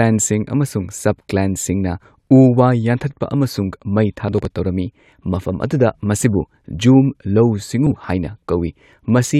ꯀ꯭ꯂꯦꯟꯁꯤꯡ ꯑꯃꯁꯨꯡ ꯁꯕꯀ꯭ꯂꯦꯟꯁꯤꯡꯅ ꯎ ꯋꯥ ꯌꯥꯟꯊꯠꯄ ꯑꯃꯁꯨꯡ ꯃꯩ ꯊꯥꯗꯣꯛꯄ ꯇꯧꯔꯝꯃꯤ, ꯃꯐꯝ ꯑꯗꯨꯗ ꯃꯁꯤꯕꯨ ꯓꯨꯝ ꯂꯧꯎ ꯁꯤꯡꯎ ꯍꯥꯏꯅ ꯀꯧꯏ ꯃꯁꯤ